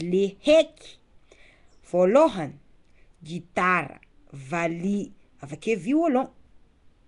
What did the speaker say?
le heky: voalohany gitara, valiha, aveke violon.